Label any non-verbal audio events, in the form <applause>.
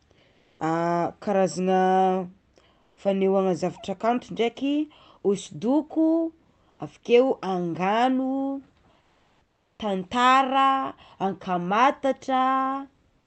<hesitation> Karazagna fanehoana zavatra kanto ndraiky: hosodoko, avekeo angano, tantara, ankamatatra.